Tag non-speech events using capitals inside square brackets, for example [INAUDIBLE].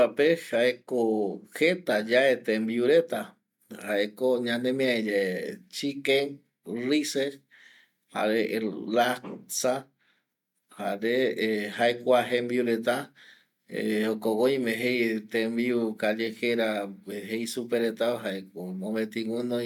va pe jae ko jeta yae tembiu reta jae ko ñanemiari yae chiken lise jare el latza jare [HESITATION] jae kua jembiu reta [HESITATION] jokogui oime jei tembiu callejera jei supe reta va jae ko mopeti guɨnoi